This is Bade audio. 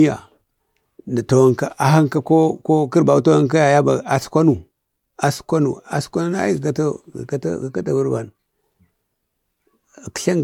miya na tawan ka ahanka ko kərban tawanka yabak askwanu, askwanu, askwanu ai gəkato. gəkato, gəkato berban. əktlan